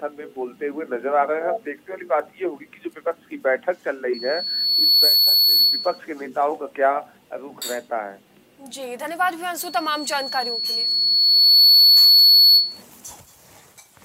में बोलते हुए नजर आ रहे हैं देखने वाली बात ये होगी कि जो विपक्ष की बैठक चल रही है इस बैठक में विपक्ष के नेताओं का क्या रुख रहता है जी धन्यवाद तमाम जानकारियों के लिए